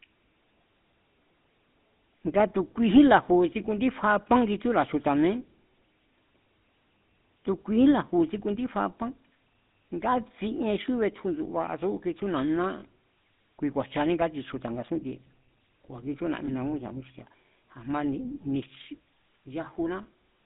nga tu̱ kuijín la̱ju̱bi̱ tsikunndífaa pán kitsúra̱ chju̱ta̱ ne̱é tu̱ kuijín la̱ju̱bi̱ tsikundífaa pán, ngatsi ien xí betju ndsu̱ba tsú kitsú na̱'miná kui ku̱a̱jchaní ngátsi chju̱ta̱ nga̱sún'ndie, ku̱a̱kitsú na̱'mina ngújña̱ nguski̱a̱, a̱ma ni̱tsjie yajuná,